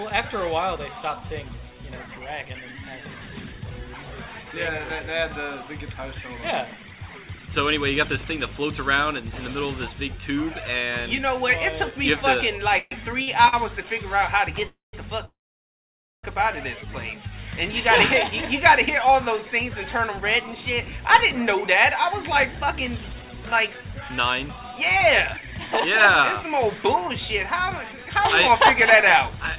Well, after a while, they stopped saying you know dragon. And, yeah, they, they had the the guitar solo. Yeah. So anyway, you got this thing that floats around in, in the middle of this big tube, and you know what? It took me fucking to, like three hours to figure out how to get the fuck up out of this place. And you gotta hit you, you gotta hit all those things and turn them red and shit. I didn't know that. I was like fucking like nine. Yeah. Yeah. That's some old bullshit. How how you I, gonna figure that out? I,